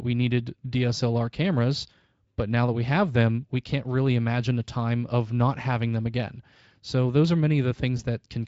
we needed DSLR cameras, but now that we have them, we can't really imagine a time of not having them again. So, those are many of the things that can